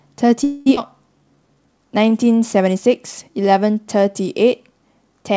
thirty Aug nineteen seventy six eleven thirty eight